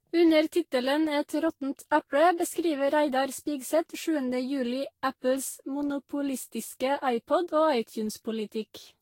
Under tittelen «Et råttent eple» beskriver Reidar Spigseth 7. juli Apples monopolistiske iPod- og iTunes-politikk.